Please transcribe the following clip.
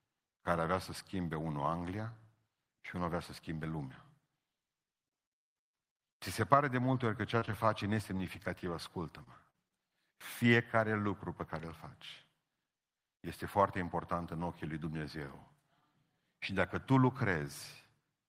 care avea să schimbe unul Anglia și unul avea să schimbe lumea. Ți se pare de multe ori că ceea ce faci e nesemnificativ, ascultă-mă. Fiecare lucru pe care îl faci este foarte important în ochii lui Dumnezeu. Și dacă tu lucrezi,